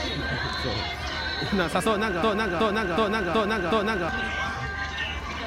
そうな誘うなん